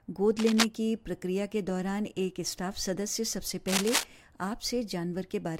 गोद लेने की प्रक्रिया के दौरान एक स्टाफ सदस्य सबसे पहले आपसे जानवर के बारे